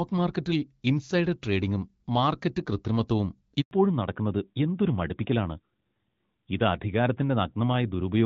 മാർക്കറ്റിൽ ഇൻസൈഡർ ട്രേഡിംഗും മാർക്കറ്റ് കൃത്രിമത്വവും ഇപ്പോഴും നടക്കുന്നത് എന്തൊരു മടുപ്പിക്കലാണ്. ഇത് അധികാരത്തിന്റെ നഗ്നമായ ദുരുപയോഗവും